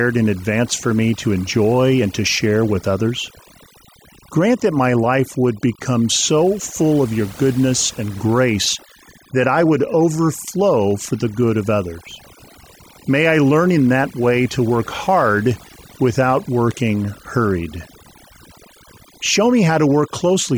in advance for me to enjoy and to share with others. Grant that my life would become so full of your goodness and grace that I would overflow for the good of others. May I learn in that way to work hard without working hurried. Show me how to work closely